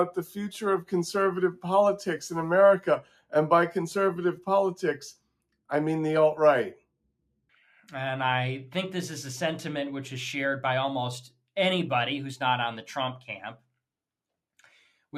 the future of conservative politics in America. And by conservative politics, I mean the alt right. And I think this is a sentiment which is shared by almost anybody who's not on the Trump camp,